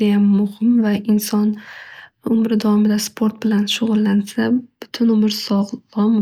judayam muhim va inson umrida sport bilan shug'ullansa butun umr sog'lom